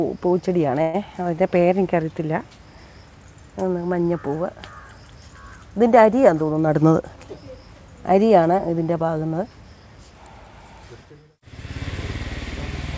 പൂച്ചെടിയാണേ അതിൻ്റെ പേരെനിക്കറിയത്തില്ല മഞ്ഞപ്പൂവ് ഇതിൻ്റെ അരിയാന്ന് തോന്നുന്നു നടുന്നത് അരിയാണ് ഇതിൻ്റെ പാകുന്നത്